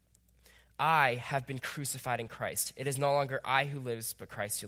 I have been crucified in Christ. It is no longer I who lives, but Christ who